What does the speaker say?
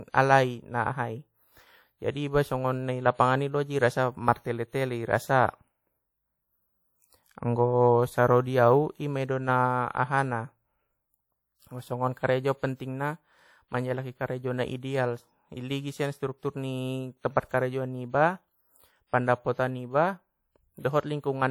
alai na ahai, jadi iba songon na i lapangan ni loja i rasa mar tele tele irasa. Anggo saro di au i medo na aha na anggo songon karejo pentingna manjalahi karejo na ideal, iligin sian struktur tempat ni karejo niba, pandapotan niba, dohot lingkungan.